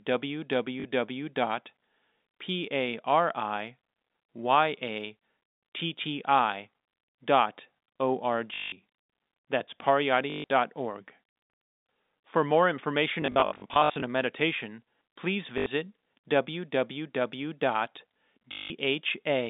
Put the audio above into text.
www.pariyatti.org. That's pariyatti.org. For more information about Vipassana meditation, please visit